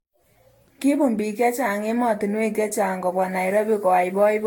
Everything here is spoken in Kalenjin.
Kibun bik chechang emotonwek chechang kobwa Nairobi koai